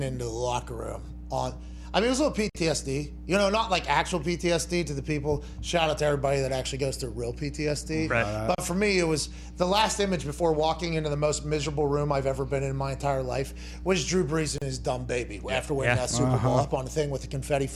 into the locker room on – I mean, it was a little PTSD. You know, not like actual PTSD to the people. Shout out to everybody that actually goes through real PTSD. Right. But for me, it was the last image before walking into the most miserable room I've ever been in my entire life was Drew Brees and his dumb baby after winning yeah. that Super Bowl uh-huh. up on the thing with the confetti